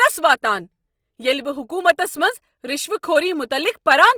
واتان ییٚلہِ بہٕ حكوٗمتس منٛز رشوٕ خوٗری متعلق پران